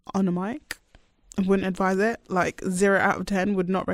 on a mic. I wouldn't advise it. Like zero out of 10 would not